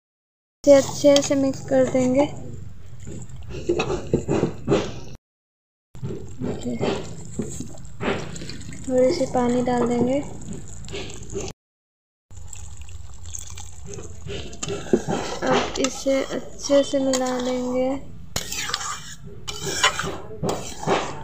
इसे अच्छे से मिक्स कर देंगे थोड़ी सी पानी डाल देंगे अब इसे अच्छे से मिला लेंगे